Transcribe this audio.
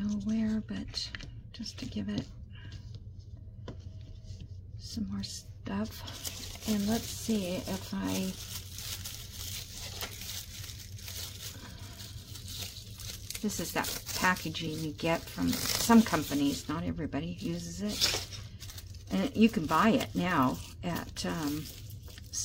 know where, but just to give it some more stuff. And let's see if I This is that packaging you get from some companies. Not everybody uses it. And you can buy it now at, um,